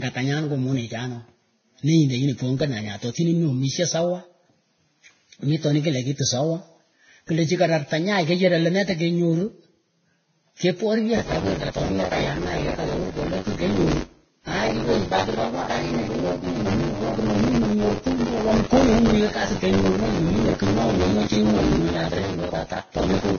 katanyan ngoh monechanooh nenyindeh nyinih pongahnanyah toh tinih mik omishah sawa mitonich kila kitu sawa klah chih kahrartah yanayin kewir kyoleh kigh kenyoruh ai iwenyih eat kibarua kayinah kenyor chine mominyeh wolo kimemih monyoruh kigh mbo wolo mkonenguh nyinah yiah kasin tenyorunenyih meminyeh kigh nyo ngunan chenyunonyih nguny atenenyih kut atah toh mekorkor